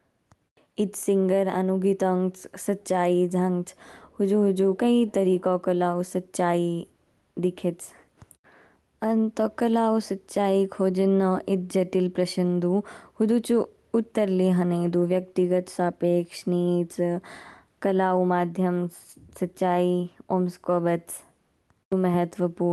Eid singer आनु गीतांगच सच्चाई झांगच, हुजु हुजु कई तरीको कला ऊ सच्चाई दिखेच। अंत ओ कला ऊ सच्चाई खोजेन्नो ईद जटिल प्रशन दू। हुजु चू उतर ली हने ही दू, व्यक्तिगत सापेक्ष नीच। कला ऊ माध्यमस सच्चाई ओमस्को बच, हुजु महत्वपूर्ण